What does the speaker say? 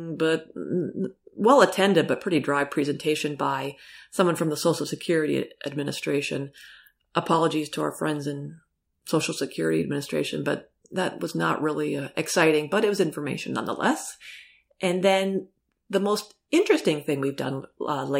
but well attended, but pretty dry presentation by someone from the Social Security Administration apologies to our friends in Social Security Administration, but that was not really uh, exciting, but it was information nonetheless. And then the most interesting thing we've done uh,